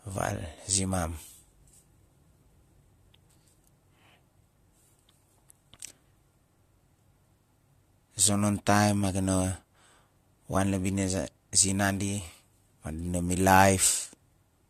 val zimam a zonon taim ma ga na wan la bina ze- zinandi madina milaif